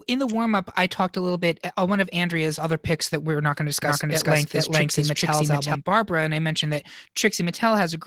in the warm up, I talked a little bit. Uh, one of Andrea's other picks that we're not going to discuss at length is Trixie Mattel's album Barbara, and I mentioned that Trixie Mattel has a